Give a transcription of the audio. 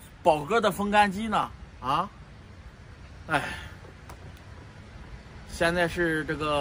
宝哥的风干机呢？啊？哎，现在是这个，